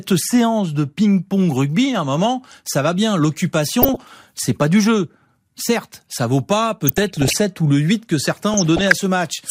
séance de ping-pong rugby, à un moment, ça va bien. L'occupation, c'est pas du jeu certes, ça vaut pas peut-être le 7 ou le 8 que certains ont donné à ce match.